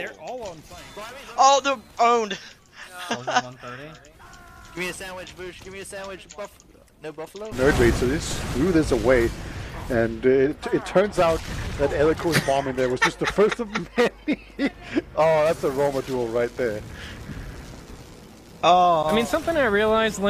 They're all on flank. All the owned. Oh, Give me a sandwich, Boosh. Give me a sandwich. Buff no buffalo. Nerd raid, so this threw this away. And uh, it, it turns out that Elico's bomb in there was just the first of many. oh, that's a Roma duel right there. Oh. I mean, something I realized